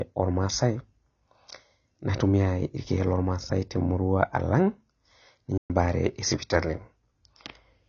ormasai naitumia irkiek lormaasai alang embaare esipitali,